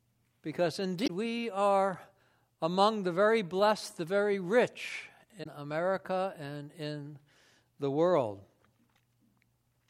Because indeed, we are among the very blessed, the very rich America and in the world.